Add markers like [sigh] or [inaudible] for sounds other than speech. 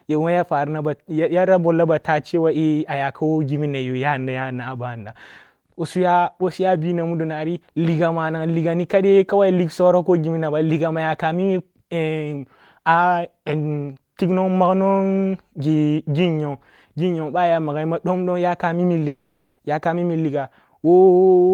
Yoma ya farina ba, ya yara tahehew eh ayakam wo gimina yo yanina a banina, ъosuya ъo su ya bi namudo nari liga manang liga na kade kawai lig soro ko gimina ba, liga ma ya ka mimi [hesitation] a [hesitation] tig nwong mag gi’ nyong, bah aya mageh gi’nyon ginyong ъah aya mageh dom dom yaka mimi liga yaka mimi liga